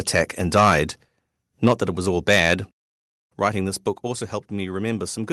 attack and died. Not that it was all bad. Writing this book also helped me remember some good